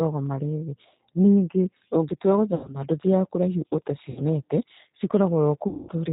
marĩ thĩ. Ningĩ ũngĩtua gũthama ndũthiaga kuraihu utacionete cikoragweo orokũu matũra~inĩ